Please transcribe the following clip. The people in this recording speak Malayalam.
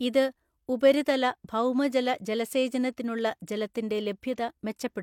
ഇത് ഉപരിതല, ഭൗമജല ജലസേചനത്തിനുള്ള ജലത്തിന്‍റെ ലഭ്യത മെച്ചപ്പെടുത്തി.